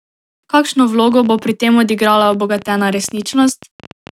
Kakšno vlogo bo pri tem odigrala obogatena resničnost?